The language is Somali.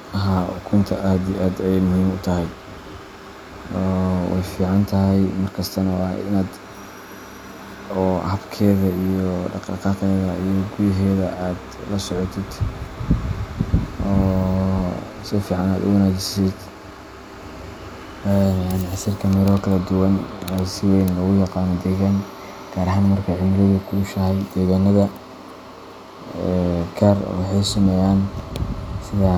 Haa ukunta aad iyo aad ayey muhim u tahay wey ficantahay. Casiirka macaan ama casiirka miro kala duwan waa cabitaan si weyn loogu yaqaan deegaano badan, gaar ahaan marka uu cimiladu kulushahay. Deegaannada qaar, gaar ahaan kuwa ku yaalla